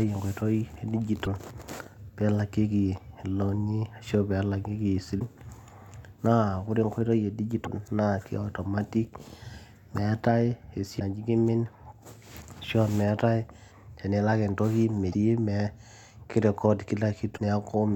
enkoitoi e digital peelakieki ilooni ashu pelakieki isilen naa ore enkoitoi e digital naa ke automatic meetae esiai naji kimin ashua meetae tenilak entoki mejo sii mee ki record kila kitu neeku